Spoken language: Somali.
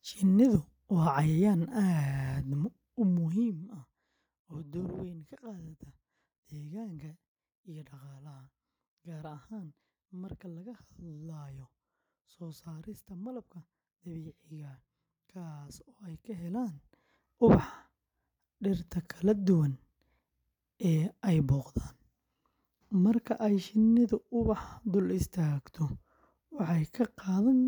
Shinnidu waa cayayaan aad u muhiim ah oo door weyn ka qaata deegaanka iyo dhaqaalaha, gaar ahaan marka laga hadlayo soo saarista malabka dabiiciga ah, kaasoo ay ka helaan ubaxa dhirta kala duwan ee ay booqdaan; marka ay shinnidu ubaxa dul istaagto, waxay